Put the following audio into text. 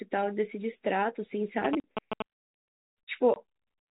hospital desse distrato, assim, sabe? Tipo, a